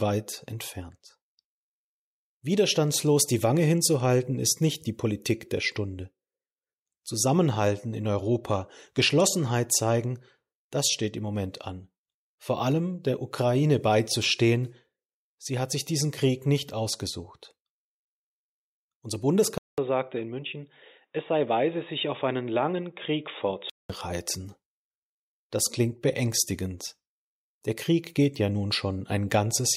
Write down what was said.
entfernt. Widerstandslos die Wange hinzuhalten, ist nicht die Politik der Stunde. Zusammenhalten in Europa, Geschlossenheit zeigen, das steht im Moment an. Vor allem der Ukraine beizustehen, sie hat sich diesen Krieg nicht ausgesucht. Unser Bundeskanzler sagte in München, es sei weise, sich auf einen langen Krieg vorzubereiten. Das klingt beängstigend. Der Krieg geht ja nun schon ein ganzes